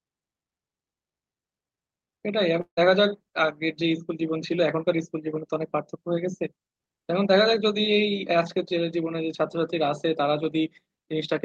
এটাই এখন দেখা যাক আগের যে স্কুল জীবন ছিল এখনকার স্কুল জীবনে তো অনেক পার্থক্য হয়ে গেছে এখন দেখা যাক যদি এই আজকের যে জীবনে যে ছাত্রছাত্রীরা আছে তারা যদি জিনিসটাকে